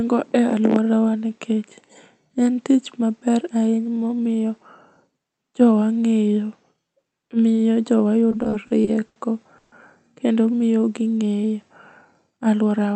nengo e aluorawa nikech en tich maber ahinya momiyo jowa ng'eyo miyo jowa yudo rieko, kendo miyo ging'eyo aluorawa.